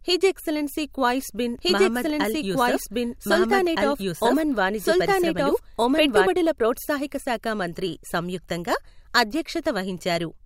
His excellency Qais bin Mohammed Al Yousef, Sultanate of Oman వాణిజ్య పరిశ్రమలు, పెట్టుబడుల ప్రోత్సాహక శాఖ మంత్రి సంయుక్తంగా అధ్యక్షత వహించారు.